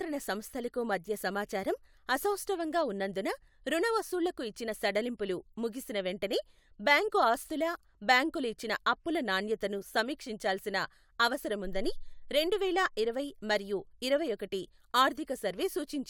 సంస్థలకు మధ్య సమాచారం అసౌష్ఠవంగా ఉన్నందున రుణ వసూళ్లకు ఇచ్చిన సడలింపులు ముగిసిన వెంటనే బ్యాంకు ఆస్తుల బ్యాంకులు ఇచ్చిన అప్పుల నాణ్యతను సమీక్షించాల్సిన అవసరముందని రెండు వేళా ఇరవై మరియు ఇరవైఒకటి ఆర్థిక సర్వే సూచించింది.